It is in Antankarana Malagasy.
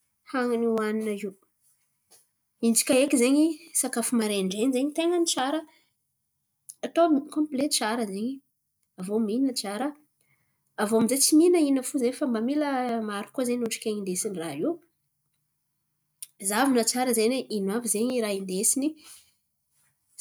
hanin̈y hoanina io. Intsaka eky zen̈y sakafo maraindrain̈y ten̈a ny tsara atao kompile tsara zen̈y, aviô mihina tsara. Aviô aminjay tsy mihinahina fo zen̈y fa mba mila maro koa zen̈y otrik'aina indesiny raha io. Zahavan̈a tsara zen̈y ino àby zen̈y raha indesiny